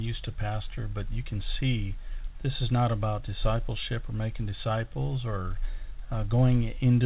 used to pastor, but you can see this is not about discipleship or making disciples or uh, going into